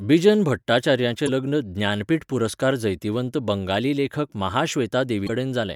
बिजन भट्टाचार्याचें लग्न ज्ञानपीठ पुरस्कार जैतिवंत बंगाली लेखक महाश्वेता देवीकडेन जालें.